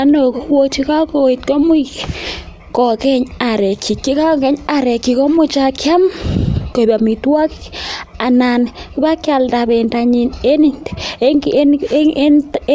neo koet. Ye kagoet komuch koi arekyik, ye kokoi arekyik komuch kyiam koik amitwogik anan kibakyalda bendonyin